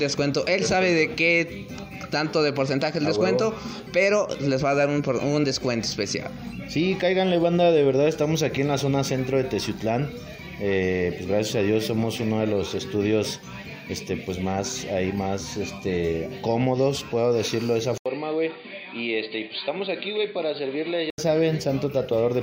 descuento. Él sabe de qué tanto de porcentaje el descuento, pero les va a dar un, descuento especial. Sí, cáiganle banda, de verdad estamos aquí en la zona centro de Teciutlán. Eh, pues gracias a Dios somos uno de los estudios este, pues más, ahí más, este, cómodos, puedo decirlo de esa forma, güey. Y este, pues estamos aquí, güey, para servirles, ya saben, Santo Tatuador de